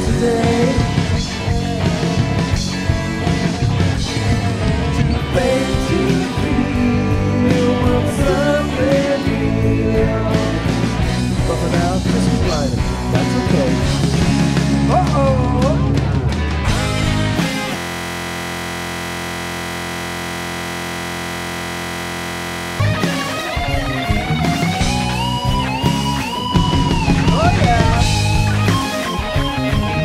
day.